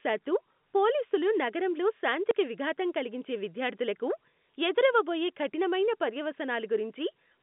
పోలీసులు నగరంలో శాంతికి విఘాతం కలిగించే విద్యార్థులకు, ఎదురవబోయే కఠినమైన పర్యవసానాల గురించి